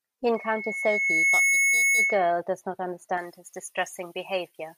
He encounters Sophie but the tearful girl does not understand his distressing behavior.